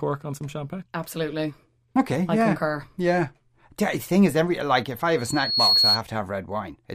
cork on some champagne? Absolutely. Okay. I yeah. concur. Yeah. The thing is, every like if I have a snack box, I have to have red wine.